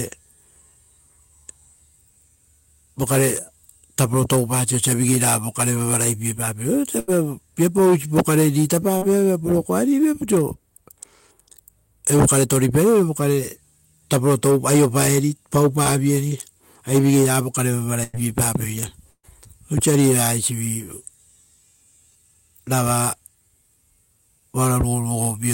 tapo toapasa osa vigei raga voea vavarai pie papeira. Arivosa viapau vokare ritapape aueia poroko, ari viapau oiso evokare toripai vori vokare vori vokare tapo aio paeri, pauri, paupa vieri. Ari vigei raga vokare vavarai pie papeira. Osari evaa eisivi ravava ora rugorugo pie